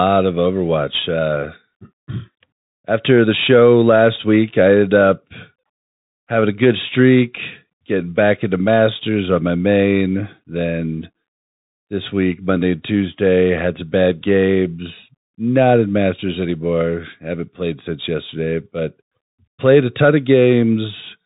lot of Overwatch. Uh, after the show last week, I ended up having a good streak, getting back into masters on my main. Then this week, Monday and Tuesday, had some bad games. Not in masters anymore. Haven't played since yesterday, but played a ton of games.